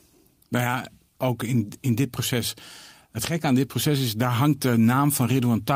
Nou ja, ook in, in dit proces. Het gekke aan dit proces is, daar hangt de naam van Ridouan